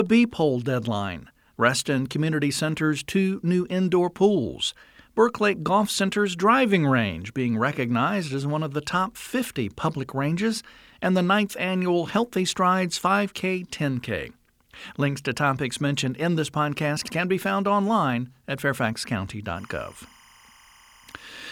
BPOL deadline, Reston Community Center's two new indoor pools, Lake Golf Center's driving range being recognized as one of the top 50 public ranges, and the ninth annual Healthy Strides 5K 10K. Links to topics mentioned in this podcast can be found online at fairfaxcounty.gov.